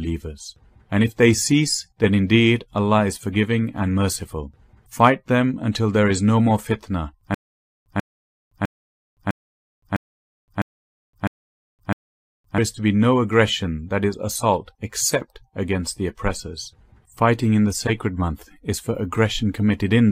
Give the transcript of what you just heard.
disbelievers. And if they cease, then indeed Allah is forgiving and merciful. Fight them until there is no more fitna, and is to be no aggression, that is assault, except against the oppressors. Fighting in the sacred month is for aggression committed in